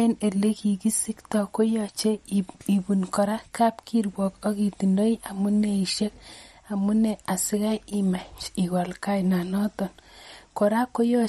en elekikisikto koyoche in kora kapkirwok akitindoi amuneishek amune asikaimach iwal kainonoton, kora koyoche